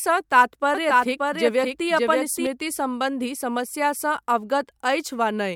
तात्पर्य थिक जे व्यक्ति अपन स्मृति सम्बन्धी समस्यासँ अवगत अछि वा नहि।